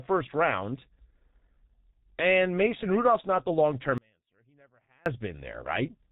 first round. And Mason Rudolph's not the long term has been there, right?